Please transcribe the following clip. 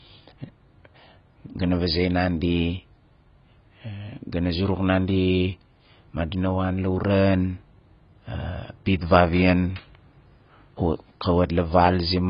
ga na vazei nandi ga na zuruk nandi madina wan lauran pit vavian ku kawat la val